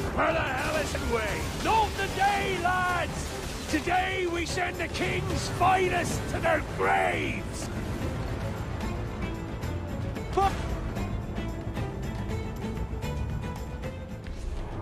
Where the hell is Kenway? the day, lads! Today we send the king's finest to their graves! Pop!